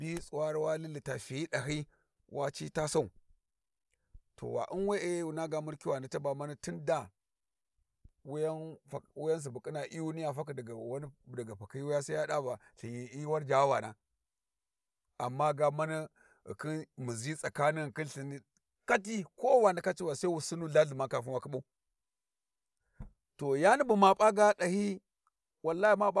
biyi tsuwari walilita fiyi ɗahyi waci tasau, to wa u'n we'e wuna ga murkiwani mani tin daa wuyansubu ƙhina iyunu ya fakhi caya u'n we'e wuna ga caba ba mana tun dayu wuyan fak subu khina iyuni ya fakhi daga packhi wuya sai yaɗa va lthin hyi Warjawawina. Amma ga mani ghi khin muzi tsakani ghun khin lthin katti ko wa ndaka civa sai wu sinnu lhalhi ma kapun wa khibau. To yani buma p'a ga ɗahyi wallahi ma p'a